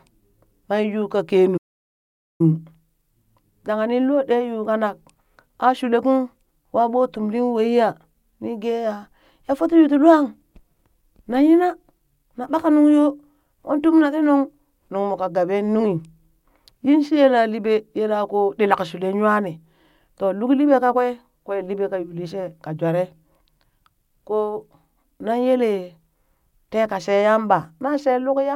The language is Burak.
kwee yuu ka kenung, dang nin loo ɗee yuu kanak aa shulee kung wa ɓoo tumlin weiya, nii gee a ya footi yuuti lwan na nyina na ɓaka nuŋ yoo, moon tum na ti nuŋ nuŋ moo ka gabeen nunghi, in shii yalaliɓee, yelaa koo ɗilak shulee nywani, to luk liɓee kakwee kwen liɓe ka yuulishe ka jwaree, ko, nan yele tee ka she yamba na she luk